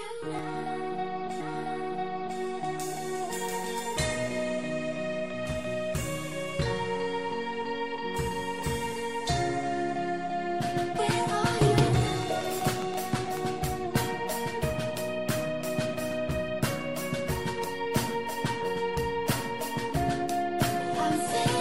you now?